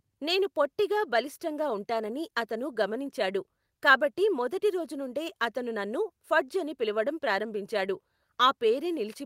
నేను పొట్టిగా బలిష్టంగా ఉంటానని అతను గమనించాడు, కాబట్టి మొదటి రోజు నుండే అతను నన్ను ఫడ్జ్ అని పిలవడం ప్రారంభించాడు, ఆ పేరే